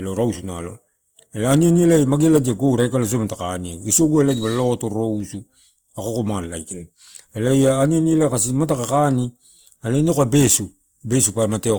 pelo rausu nalo. Elai ia aniani elai magealadia gore aikala soma taka aniegu, isogua ela dipole lauatoro rausu ako akomala aika. Elai ia aniani ela taka, ka, ana ela ina kai besu. Besu pe amateau